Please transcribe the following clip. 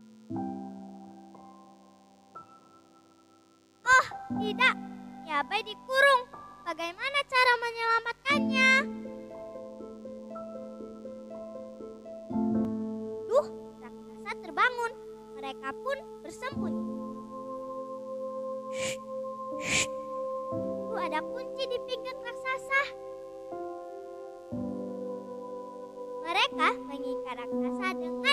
Tidak, Yabai dikurung. Bagaimana cara menyelamatkannya? Duh, raksasa terbangun. Mereka pun bersembunyi. Tuh ada kunci di pinggir raksasa. Mereka mengikat raksasa dengan